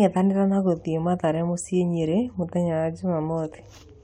Marang'ethanĩra na ngũthi Mathare mũciĩ Nyeri mũthenya wa Jumamwothi